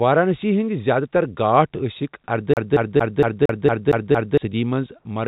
وارانسی ہٕنٛدۍ زِیٛادٕ تر گھاٹ ٲسِکھ اردٲہمہ صٔدی منٛز